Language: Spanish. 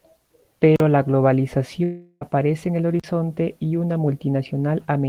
Pero la globalización aparece en el horizonte y una multinacional